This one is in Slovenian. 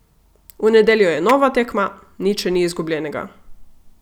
V nedeljo je nova tekma, nič še ni izgubljenega.